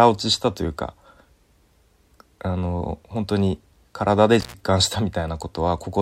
落ちしたというかあの本当に体で実感したみたいなことはここ